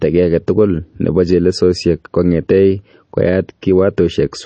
ki agetugul nebo chelesosyek kong'etegei koyat kiwatosyek